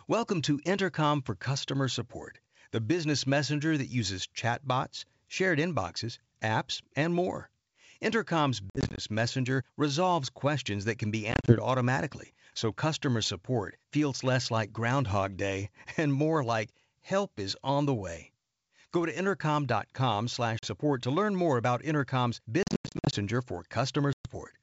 Welcome to Intercom for Customer Support, the business messenger that uses chatbots, shared inboxes, apps, and more. Intercom's business messenger resolves questions that can be answered automatically, so customer support feels less like Groundhog Day and more like help is on the way. Go to intercom.com slash support to learn more about Intercom's business messenger for customer support.